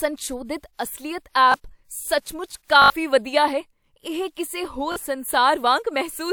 ਸੰਸ਼ੋਧਿਤ ਅਸਲੀਅਤ ਐਪ ਸੱਚਮੁੱਚ ਕਾਫ਼ੀ ਵਧੀਆ ਹੈ। ਇਹ ਕਿਸੇ ਹੋਰ ਸੰਸਾਰ ਵਾਂਗ ਮਹਿਸੂਸ